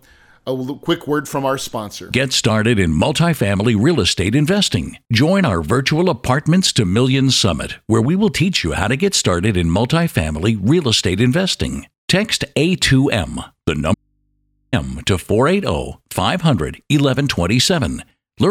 a quick word from our sponsor. Get started in multifamily real estate investing. Join our virtual Apartments to Millions Summit, where we will teach you how to get started in multifamily real estate investing. Text A2M, the number 2M, to 480 500 1127. Learn